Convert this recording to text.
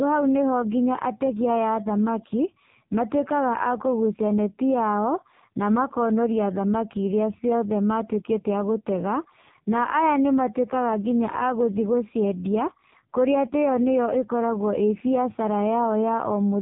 hau nĩho ngina ategi aya a thamaki, matuĩkaga akũgucia neti yao, na makonoria thamaki iria ciothe matuĩkĩte agũtega, na aya nĩ matuĩkaga ngina agũthiĩ gũciendia, kũrĩa atĩ ĩyo nĩyo ĩkoragwo ĩ biacara yao ya o